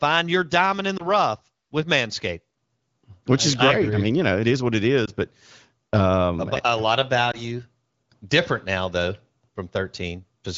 find your diamond in the rough with Manscaped. Which is great. I, I mean, you know, it is what it is, but um, a, a lot of value. Different now, though, from 13,